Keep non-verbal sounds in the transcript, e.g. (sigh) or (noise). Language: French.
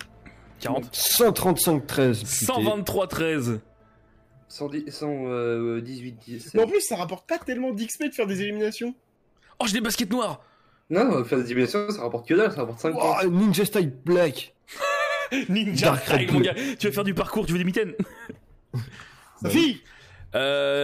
40. 135 13. 123 13. 118, 10 Mais en plus, ça rapporte pas tellement d'XP de faire des éliminations. Oh, j'ai des baskets noires Non, faire des éliminations, ça rapporte que dalle, ça rapporte 5 Oh, Ninja Style Black. (laughs) Ninja Dark mon gars. Tu vas faire du parcours, tu veux des mitaines. vie (laughs) Euh,